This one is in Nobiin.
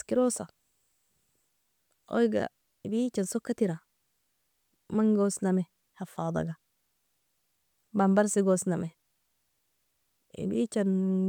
iskirosa, oiga ibichan sokatira manga wosname hafadhaga bambarsi gwosname, Ibichan inger